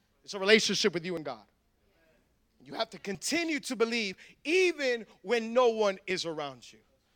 It's a relationship with you and God. You have to continue to believe even when no one is around you